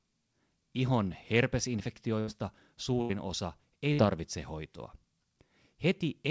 Ihon herpesinfektioista suurin osa ei tarvitse hoitoa. Heti